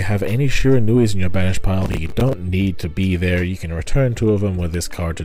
have any Shiranuis in your banish pile that you don't need to be there, you can return two of them with this card to